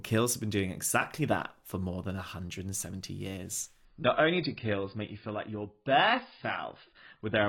Kiehl's have been doing exactly that for more than 170 years. Not only do Kiehl's make you feel like your best self with their